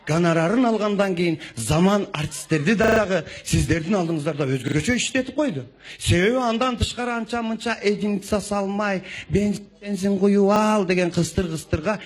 гонорарын алгандан кийин заман артисттерди дагы сиздердин алдыңыздарда өзгөчө иштетип койду себеби андан тышкары анча мынча единица салмай бензин куюп ал деген кыстыр кыстырга